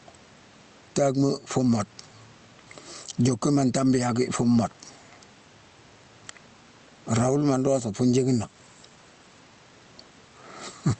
Tackma fu mode; dioukin mantabi yack fune mod; raoule mandossa fune jééghine nangh.